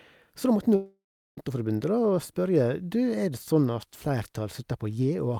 er det sånn at flertall slutter på j og